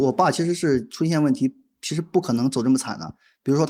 我爸其实是出现问题。其实不可能走这么惨的。比如说，